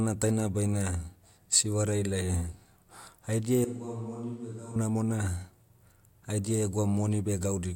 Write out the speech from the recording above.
kana taina baina, sivarai laia. Haidia egwaum moni beh gau namona, haidia egwaum moni beh gau